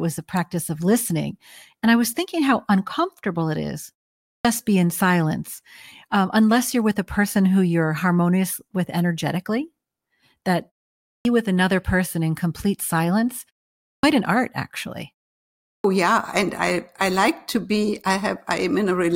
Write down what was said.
was the practice of listening. And I was thinking how uncomfortable it is just be in silence, um, unless you're with a person who you're harmonious with energetically. That with another person in complete silence quite an art, actually. yeah, and I I like to be. I have I am in a